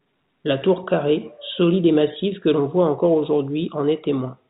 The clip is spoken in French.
La tour carrée, solide et massive que l’on voit encore aujourd’hui en est témoin.